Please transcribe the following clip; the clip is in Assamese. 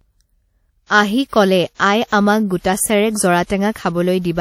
আহি কলে আই আমাক গোটাচেৰেক জৰাটেঙা খাবলৈ